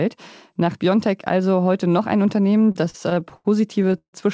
Nach BioNTech also heute noch ein Unternehmen, das äh, positive